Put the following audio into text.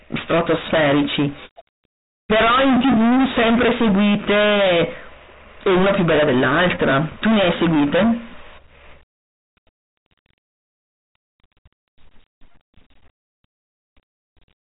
stratosferici. Però in TV sempre seguite e una più bella dell'altra. Tu ne hai seguite?